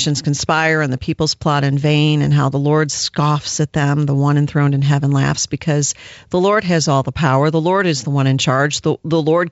conspire and the peoples plot in vain and how the Lord scoffs at them. The one enthroned in heaven laughs because the Lord has all the power. The Lord is the one in charge. The, the Lord